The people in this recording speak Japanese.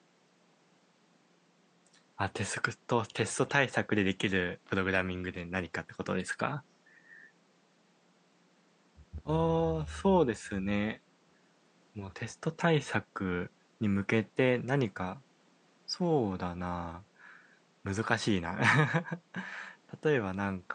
あ、テストと、テスト対策でできるプログラミングで何かってことですかああ、そうですね。もうテスト対策に向けて何か、そうだな。難しいな。例えばなん